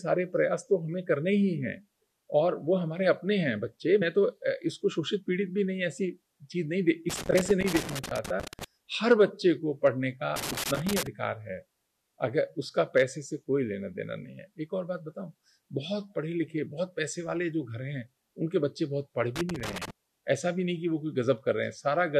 सारे प्रयास तो हमें करने ही हैं और वो हमारे अपने हैं बच्चे मैं तो इसको शोषित पीड़ित भी नहीं ऐसी चीज नहीं दे इस तरह से नहीं देखना चाहता हर बच्चे को पढ़ने का उतना ही अधिकार है अगर उसका पैसे से कोई लेना देना नहीं है एक और बात बताऊं बहुत पढ़े लिखे बहुत पैसे वाले जो घर हैं उनके बच्चे बहुत पढ़ भी नहीं रहे हैं ऐसा भी नहीं कि वो कोई गजब कर रहे हैं सारा